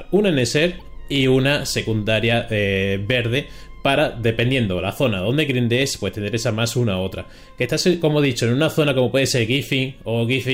una Neser y una secundaria eh, verde para, dependiendo la zona donde grindes, pues te interesa más una u otra. Que estás, eh, como he dicho, en una zona como puede ser Giffin o Giffin